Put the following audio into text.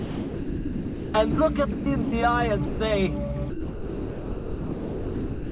look at me in the eye and say,